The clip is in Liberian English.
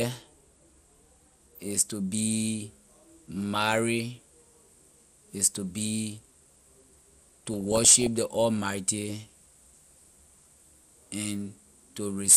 is to be marry is to be to worship the almighty and to